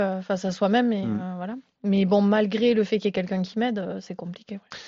euh, face à soi-même, et mm. voilà. Mais bon, malgré le fait qu'il y ait quelqu'un qui m'aide, euh, c'est compliqué.